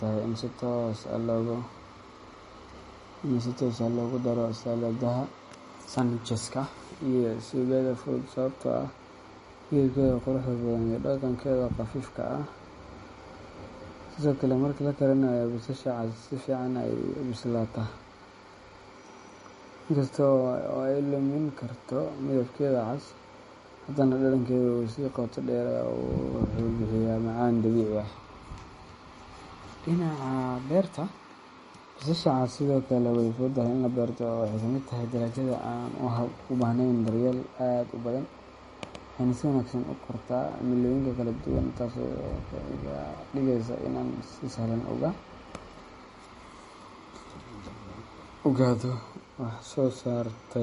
tahay in si toos ah loogu daro saladaha, sandwiches-ka, iyo suugada fudud sababtoo ah midabkeeda quruxda badan iyo dhadhankeeda khafiifka ah. Sidoo kale, marka la karinaayo, basasha cas si fiican ayay u bislaataa, in kasta oo ay lumin karto midabkeeda cas, haddana dhadhankeedu wuu sii qoto dheeraadaa oo wuxuu bixiyaa macaan dabiici ah. Dhinaca beerta, basasha cas sidoo kale way fududahay in la beerto oo ay ka mid tahay dalagyada aan u baahnayn daryeel aad u badan, waxayna si wanaagsan ugu kortaa cimilooyinka kala duwan, taasoo iga dhigeysa in aan si sahlan u gaadho wax-soo-saar tayo